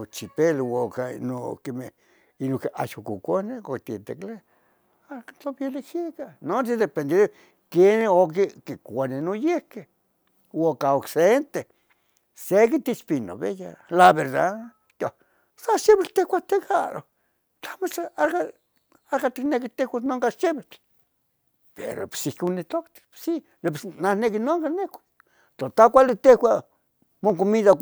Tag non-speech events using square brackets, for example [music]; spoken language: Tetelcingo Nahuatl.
ochipelo uan no quemeh axan coconeh gon tiqueliah [unintelligible] nochi dependiendo quenin quicua noyihqui o can ocsenteh sequi texpinavillah la verdad, toah xa xivitl tecuahtecah, tlamo sa aco ticnequi ticuas noncan xivitl, pero, ihcon nitoctih pos sì, noh niqui non nivas, totacuali ticua mocomida